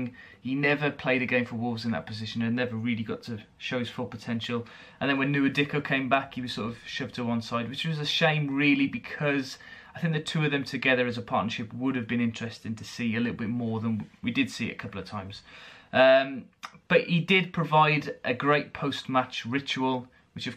he never played a game for Wolves in that position and never really got to show his full potential. And then when Nouha Dicko came back, he was sort of shoved to one side, which was a shame really because I think the two of them together as a partnership would have been interesting to see a little bit more than we did see a couple of times. Um, but he did provide a great post-match ritual, which of